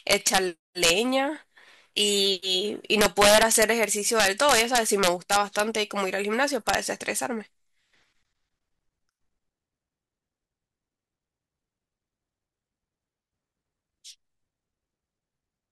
hecha leña y, y y no poder hacer ejercicio del todo. Ya sabes, sí me gusta bastante como ir al gimnasio para desestresarme.